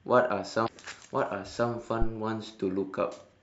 what are some what are some fun ones to look up